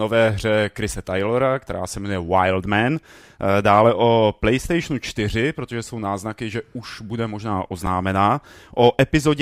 nové hře Chrise Taylora, která se jmenuje Wild Man, eh, dále o PlayStationu 4, protože jsou náznaky, že už bude možná oznámená, o epizodě